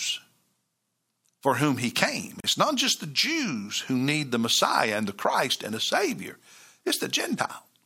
for whom he came. It's not just the Jews who need the Messiah and the Christ and the Savior. It's the Gentiles